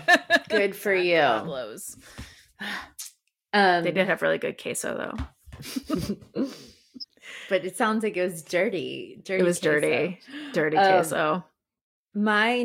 good for you um they did have really good queso though but it sounds like it was dirty. Dirty. It was queso. dirty. Dirty um, queso. My